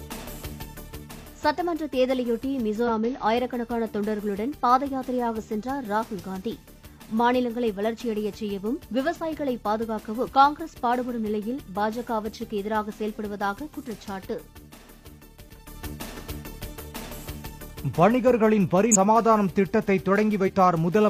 சட்டமன்ற தேர்தலையொட்டி மிசோராமில் ஆயிரக்கணக்கான தொண்டர்களுடன் பாத யாத்திரையாக சென்றார் ராகுல் காந்தி மாநிலங்களை வளர்ச்சியடைய செய்யவும் விவசாயிகளை பாதுகாக்கவும் காங்கிரஸ் பாடுபடும் நிலையில் பாஜக அவற்றுக்கு எதிராக செயல்படுவதாக குற்றச்சாட்டு வணிகர்களின் வரி நிலுவையை எளிய முறையில் வசூலிக்கும் சமாதானம் திட்டத்தை தொடங்கி வைத்தார்